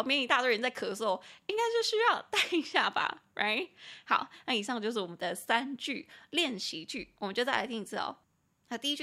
边一大堆人在咳嗽，应该是需要带一下吧，right？好，那以上就是我们的三句练习句，我们就再来听一次哦。那第一